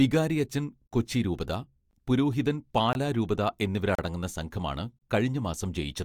വികാരിയച്ചൻ കൊച്ചി രൂപതാ പുരോഹിതൻ പാലാ രൂപതാ എന്നിവരടങ്ങുന്ന സംഘമാണ് കഴിഞ്ഞ മാസം ജയിച്ചത്